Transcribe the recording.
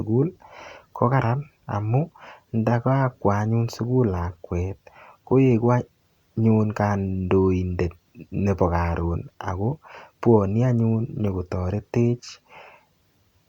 sukul ko karan amu ndakakwo anyun sukul lakwet koeku anyun kandidet nebo karon ako pwoni anyun nyokotoretech